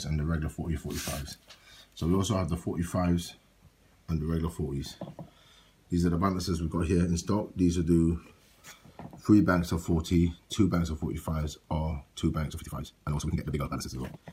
and the regular 40 45s. So we also have the 45s and the regular 40s. These are the balances we've got here in stock. These are the three banks of 40, two banks of 45s, or two banks of 55s. And also we can get the bigger balances as well.